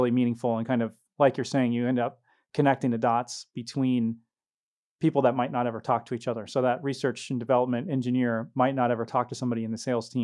really meaningful and kind of like you're saying, you end up connecting the dots between people that might not ever talk to each other. So that research and development engineer might not ever talk to somebody in the sales team,